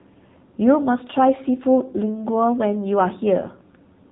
you must try Seafood Linguine when you are here